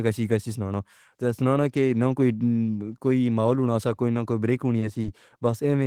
تو سنانی کے نا کوئی کوئی ماحول نہ کوی نہ کوئی بریک ہونی سی بس ایویں